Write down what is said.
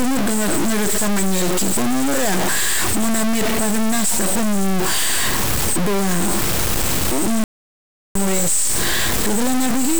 nget kam ngelgi, koi mamar chia ngu na met pachem nas da kok ma ngo. Diva ngu ma nguthes. Da chlan a vechaia